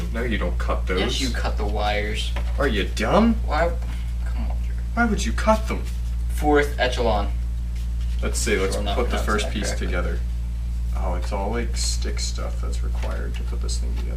No, you don't cut those. Yes, you cut the wires. Are you dumb? Why? Come on. Why would you cut them? Fourth echelon. Let's see. Let's sure put the first piece correctly. together. Oh, it's all like stick stuff that's required to put this thing together.